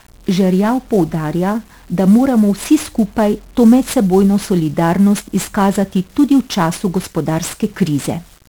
Žerjav poudarja, da moramo vsi skupaj to medsebojno solidarnost izkazati tudi v času gospodarske krize.